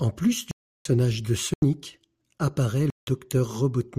En plus du personnage de Sonic, apparait le docteur Robotnik.